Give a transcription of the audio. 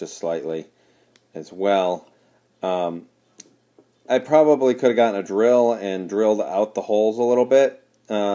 just slightly as well. Um, I probably could have gotten a drill and drilled out the holes a little bit. Uh,